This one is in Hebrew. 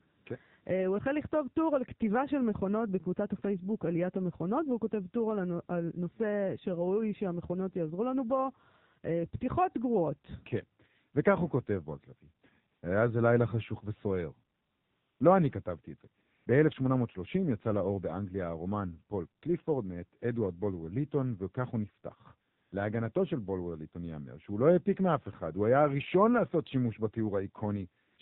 כן. אה, הוא החל לכתוב טור על כתיבה של מכונות בקבוצת הפייסבוק עליית המכונות, והוא כותב טור על, הנ... על נושא שראוי שהמכונות יעזרו לנו בו. אה, פתיחות גרועות. כן. וכך הוא כותב, בועז לוי. היה זה לילה חשוך וסוער. לא אני כתבתי את זה. ב-1830 יצא לאור באנגליה הרומן פול קליפורד מאת אדוארד בולוור ליטון, וכך הוא נפתח. להגנתו של בולוור ליטון ייאמר שהוא לא העתיק מאף אחד, הוא היה הראשון לעשות שימוש בתיאור האיקוני